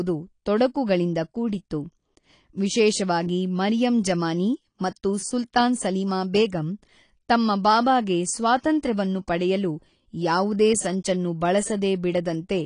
ತೊಡಕುಗಳಿಂದ ಕೂಡಿತ್ತು, ವಿಶೇಷವಾಗಿ ಮರಿಯಮ್ ಜಮಾನಿ ಮತ್ತು ಸುಲ್ತಾನ್ ಸಲೀಮಾ ಬೇಗಂ ತಮ್ಮ ಬಾಬಾಗೆ ಸ್ವಾತಂತ್ರ್ಯವನ್ನು ಪಡೆಯಲು ಯಾವುದೇ ಸಂಚನ್ನು ಬಳಸದೆ ಬಿಡದಂತೆ